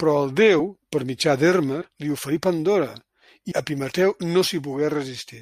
Però el déu, per mitjà d'Hermes, li oferí Pandora, Epimeteu no s'hi pogué resistir.